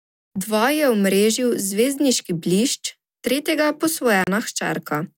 Dva je omrežil zvezdniški blišč, tretjega posvojena hčerka.